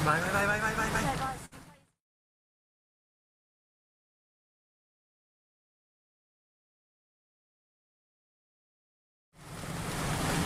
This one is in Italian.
vai, vai, vai, vai, vai, vai. vai. vai